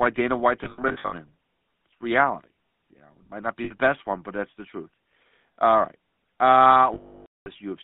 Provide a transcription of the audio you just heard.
why Dana White took a risk on him. It's reality. You know, it might not be the best one, but that's the truth. All right. Uh, this UFC